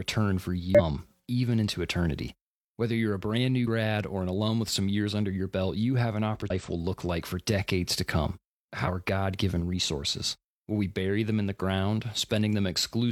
return for years come, even into eternity. Whether you're a brand new grad or an alum with some years under your belt, you have an opportunity life will look like for decades to come. How our God given resources? Will we bury them in the ground, spending them exclusively